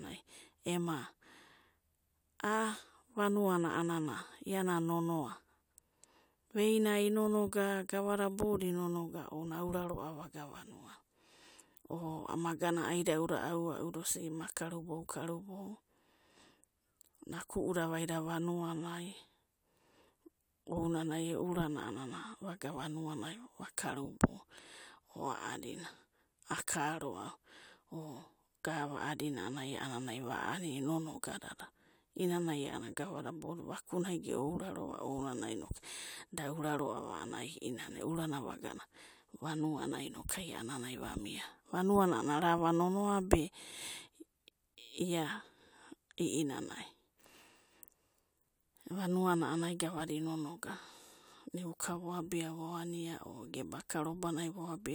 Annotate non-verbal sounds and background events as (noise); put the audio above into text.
ema a'a vanuana iana nonoa, veina inonoga gavada ibaidada inonoga ainanai aurava vagana vanuana ama gana aida'uda. aua'uda osida ma karubai karubai, naku'u'da vaida vanuanai ounanai e'u urana a'anana vagana vanuana (unintelligible) o a'adina akaroava, gava a'adina a'anana va'ani inonogadada, itnanai a'anana gavada ibaidada vakunai ge ourarova ana ounanai, da'aurava i'inanai, aurava vagara vanuanai, inoku (unintelligible) vamia, vanuanai anana arava ai nonobe ia i'inanai, vanuanai a'anana gavada inonoga, nim ka vo abia vo ania o gebaka robanai voabia